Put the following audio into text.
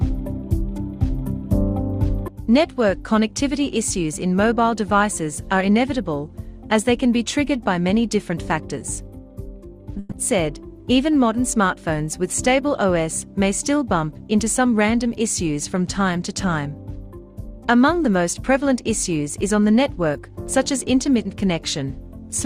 Network connectivity issues in mobile devices are inevitable, as they can be triggered by many different factors. That said, even modern smartphones with stable OS may still bump into some random issues from time to time. Among the most prevalent issues is on the network, such as intermittent connection, slow